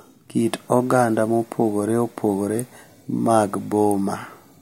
kit oganda mopogore opogore mag boma,